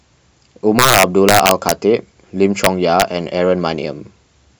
Umar Abdullah Al Khatib Lim Chong Yah and Aaron Maniam